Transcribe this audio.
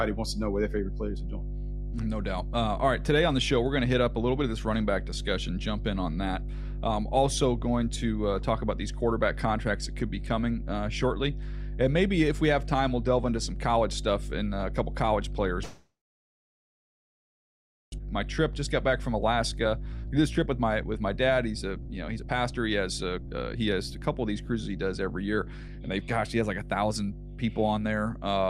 wants to know what their favorite players are doing. No doubt. Uh, all right, today on the show, we're going to hit up a little bit of this running back discussion, jump in on that. Um, also, going to uh, talk about these quarterback contracts that could be coming uh, shortly. And maybe if we have time, we'll delve into some college stuff and uh, a couple college players. my trip just got back from Alaska. I did this trip with my with my dad. He's a you know he's a pastor. He has a, uh, uh, he has a couple of these cruises he does every year, and they gosh he has like a thousand people on there uh,